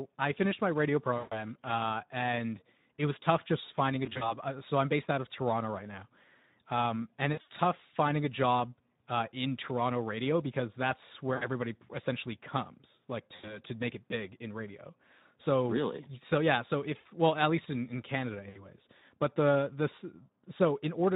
I finished my radio program, uh, and it was tough just finding a job. Uh, so I'm based out of Toronto right now, um, and it's tough finding a job uh, in Toronto radio because that's where everybody essentially comes, like to make it big in radio. So really, so yeah, so if well, at least in, in Canada, anyways. But the this so, in order